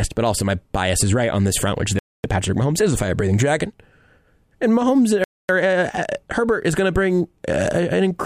but also my bias is right on this front, which is that Patrick Mahomes is a fire breathing dragon. And Mahomes or uh, uh Herbert is going to bring uh, an